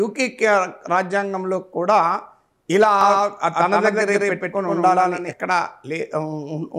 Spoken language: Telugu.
యూకే రాజ్యాంగంలో కూడా ఇలా తన దగ్గరే పెట్టుకొని ఉండాలని ఎక్కడ లే